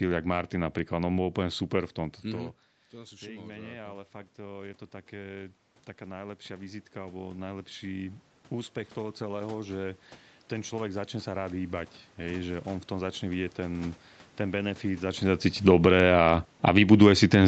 štýl, jak Martin napríklad, on bol úplne super v tomto. Mm-hmm. To, asi všimol, ich menej, že? ale fakt e, je to také, taká najlepšia vizitka alebo najlepší úspech toho celého, že ten človek začne sa rád hýbať, hej, že on v tom začne vidieť ten, ten benefit, začne sa cítiť dobre a, a vybuduje si ten